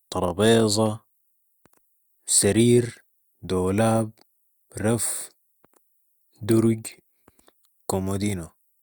طرييظة ، سرير، دولاب ، رف ، درج